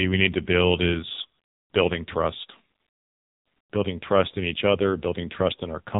we need to build is building trust building trust in each other, building trust in our